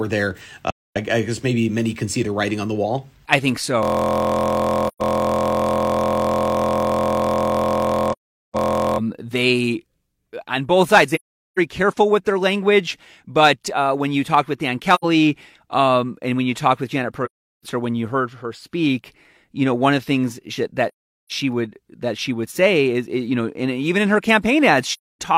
there, I guess maybe many can see the writing on the wall. I think so. um, they on both sides they very careful with their language. But uh, when you talked with Dan Kelly um, and when you talked with Janet Protasiewicz or when you heard her speak, you know, one of the things that she would that she would say is, you know, and even in her campaign ads, she talk